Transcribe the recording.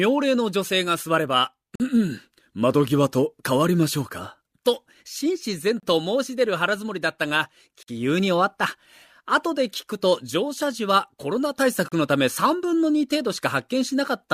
齢の女性が座れば、うんうん、窓際と変わりましょうかと、心士善と申し出る腹積もりだったが、気憂に終わった。後で聞くと乗車時はコロナ対策のため3分の2程度しか発見しなかった